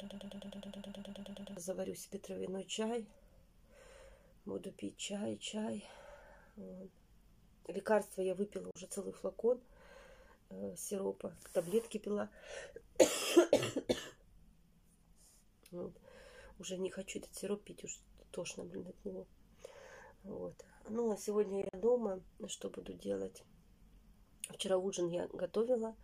Сейчас заварю себе травяной чай. Буду пить чай, чай. Вот. Лекарства я выпила уже целый флакон э, сиропа, таблетки пила. вот. Уже не хочу этот сироп пить, уж тошно, блин, от него. Вот. Ну, а сегодня я дома. Что буду делать? Вчера ужин я готовила.